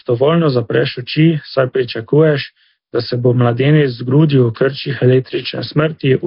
Neprostovoljno zapreš oči, saj pričakuješ, da se bo mladenič zgrudil v krčih električne smrti